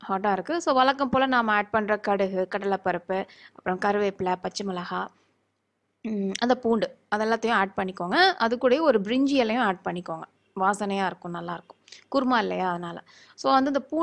ஹாட்டாக இருக்குது ஸோ வழக்கம் போல் நாம் ஆட் பண்ணுற கடுகு கடலைப்பருப்பு அப்புறம் கருவேப்பிலை பச்சை மிளகா அந்த பூண்டு அதெல்லாத்தையும் ஆட் பண்ணிக்கோங்க அது கூட ஒரு பிரிஞ்சி இலையும் ஆட் பண்ணிக்கோங்க வாசனையாக இருக்கும் நல்லாயிருக்கும் குருமா இல்லையா அதனால் ஸோ வந்து இந்த பூண்டு